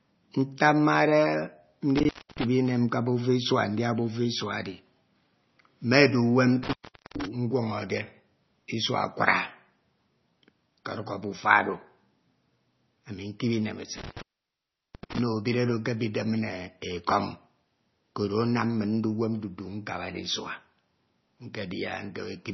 ntak mmade inem ke abufa isua ndia abufa isua edi medu uwem ñwọnọde isua akura nkọduk abufa oro ani nkip inemesid nno ebid oro ekebidde min ekọm tutu nkabade isua nkedia nkip